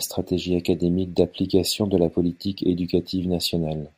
stratégie académique d'application de la politique éducative nationale.